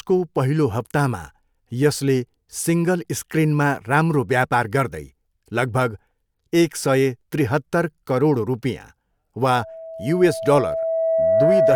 पहिलो हप्तामा यसले सिङ्गल स्क्रिनमा राम्रो व्यापार गर्दै लगभग एक सय त्रिहत्तर करोड रुपियाँ वा युएस डलर दुई